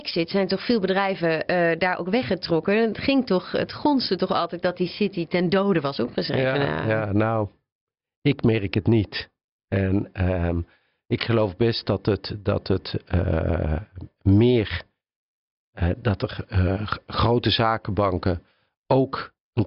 brexit zijn toch veel bedrijven eh, daar ook weggetrokken. Het ging toch, het gonste toch altijd dat die city ten dode was opgeschreven. Ja, ja nou, ik merk het niet. En ehm, ik geloof best dat het, dat het eh, meer, eh, dat er grote zakenbanken ook een